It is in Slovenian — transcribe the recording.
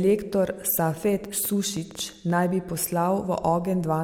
Selektor Safet Sušić naj bi poslal v ogenj dva